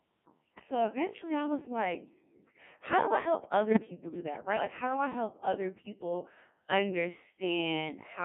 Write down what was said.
So eventually I was like, how do I help other people do that, right? Like how do I help other people understand how